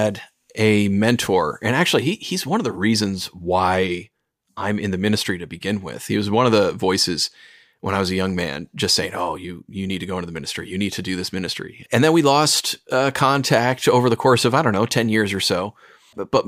a mentor, and actually, he he's one of the reasons why I'm in the ministry to begin with. He was one of the voices when I was a young man, just saying, "Oh, you you need to go into the ministry. You need to do this ministry." And then we lost uh, contact over the course of I don't know ten years or so. But, but